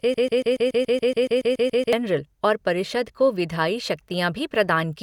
general और परिषद को विधायी शक्तियाँ भी प्रदान